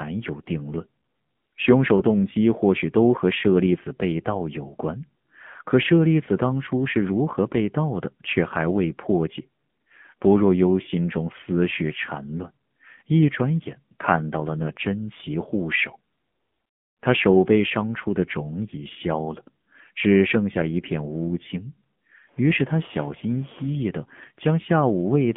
难有定论。凶手动机或许都和舍利子被盗有关，可舍利子当初是如何被盗的，却还未破解。不若忧心中思绪缠乱，一转眼看到了那珍奇护手。他手背伤处的肿已消了，只剩下一片乌青。于是他小心翼翼地将下午未